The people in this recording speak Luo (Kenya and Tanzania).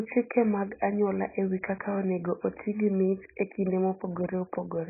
chike mag anyuola e wi kaka onego oti gi mich e kinde mopogore opogore.